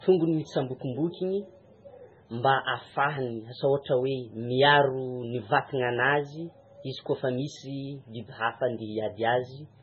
tongony mitsambokombokony mba afahany asa ohatra hoe miaro ny vatana anazy izy koa fa misy biby hafa andeha hiady azy